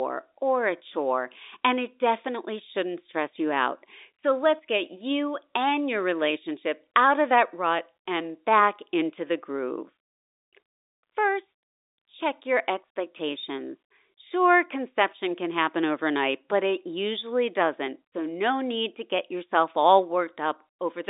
bore or a chore, and it definitely shouldn't stress you out. So let's get you and your relationship out of that rut and back into the groove. First, check your expectations. Sure, conception can happen overnight, but it usually doesn't, so no need to get yourself all worked up over the